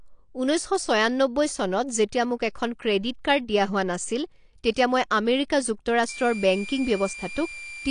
ঊনৈছ শ ছয়ান্নব্বৈ চনত যেতিয়া মোক এখন ক্ৰেডিট কাৰ্ড দিয়া হোৱা নাছিল তেতিয়া মই আমেৰিকা যুক্তৰাষ্ট্ৰৰ বেংকিং ব্যৱস্থাটোক